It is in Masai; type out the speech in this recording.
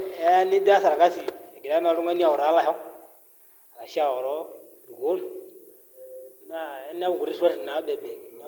eya nijo aas orkazi egira naa oltungani autaa ilasho ashu aoroo irkuon naa, inepu kuti ruati nabebek.